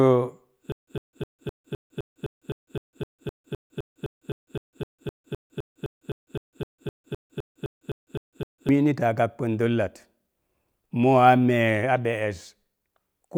oomi nitaa gabbən dəllat. Moa mee, a ɓe'ez,